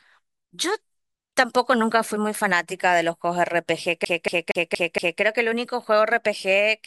Yo tampoco nunca fui muy fanática de los juegos RPG. Creo que el único juego RPG